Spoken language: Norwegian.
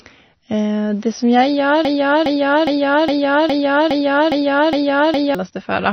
Det som jeg gjør, kalles det for, da.